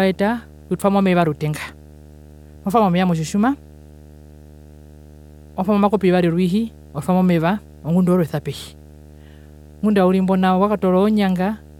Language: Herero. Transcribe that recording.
tjiwaeta motwamo omeva motjitjuma otwamo omakopi yevari yoruihi otwamo oruihi otwamo omeva ongunda amorwesa pehi. Ngunda auri mbo nao wakatoora ozonjanga,